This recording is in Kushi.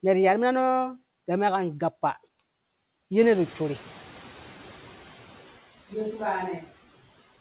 neti ya ti mina noo game kan gappa ye neti shuri ye shura ne ya